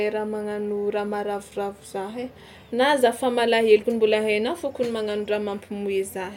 raha magnano raha maharavoravo zah e! Na za fa malahelo kony mbola hainao fo kony magnano raha mampimoehy zah